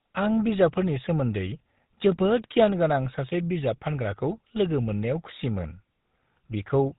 आं बिजाबफोरनि सोमोन्दै जोबोद गियान गोनां सासे बिजाब फानग्राखौ लोगो मोन्नायाव खुसिमोन। बिखौ